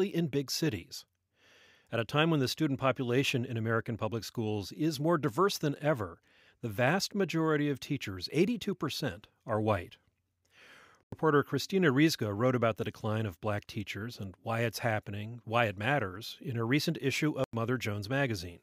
in big cities. At a time when the student population in American public schools is more diverse than ever, the vast majority of teachers, 82%, are white. Reporter Kristina Rizga wrote about the decline of black teachers and why it's happening, why it matters, in a recent issue of Mother Jones magazine.